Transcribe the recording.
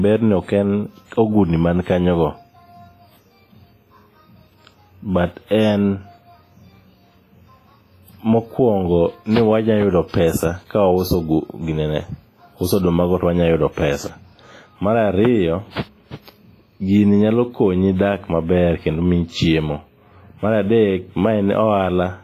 berni ok en ogundni man kanyogo but en mokuongo ni wanyalo yudo pesa kawauso ginene, ka wauso odumago to wanyalo yudo pesa. Mar ariyo gini nyalo konyi dak maber kendo miyi chiemo. Mar adek ma en ohala